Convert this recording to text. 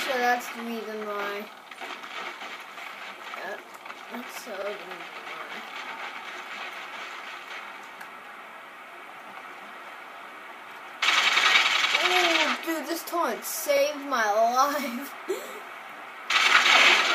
sure, that's the reason why. Yep, that's so good. Oh, dude, this taunt saved my life.